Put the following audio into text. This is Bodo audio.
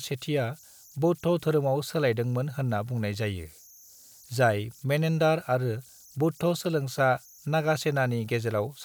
सेथिया बौद्ध धोरोमाव सोलायदोंमोन होन्ना बुंनाय जायो, जाय मेनेन्डार आरो बौद्ध सोलोंसा नागासेनानि गेजेराव